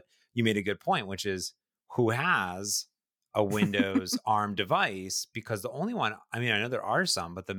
you made a good point, which is who has a Windows ARM device? Because the only one, I mean, I know there are some, but the